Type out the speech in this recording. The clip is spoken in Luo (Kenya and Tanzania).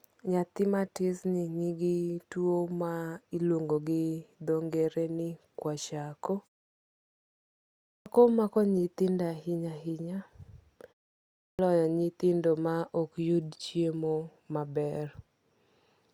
nyathi matis ni nigi tuo ma iluongo gi dho ngere ni kwashiorkor. Kwashiorkor mako nyithido ahinya ahinya. To moloyo nyithindo ma ok yud chiemo maber.